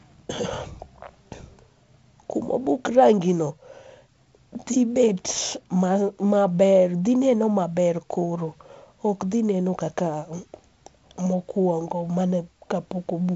kumobuk rangino, dhi bet maber, dhi neno maber koro, ok dhi neno kaka mokwongo, mane kaka obuk